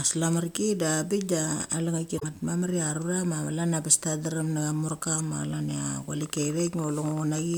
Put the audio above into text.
slamerki de bik de alengneiki nanget. Mamar a rurcha ma chlan cha abes ta drem nacha morka ma chlan cha gualeki ithek ma chule ngo ngu nachi